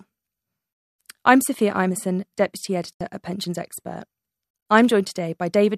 I'm Sophia Imerson, Deputy Editor at Pensions Expert. I'm joined today by David